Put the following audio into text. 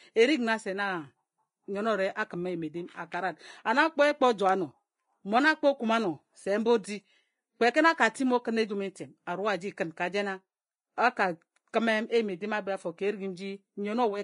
erik nna se na nnyen owǝre a kǝma eyim edim a kara wut ana e kpo joe ano mmon a kpo kume anose m bo di kpe kǝn a ka timi o kǝn ejum i ntem a rua a ji kǝn ka jena a kǝm eyim edim abhi afo ka erik nji nnyen owe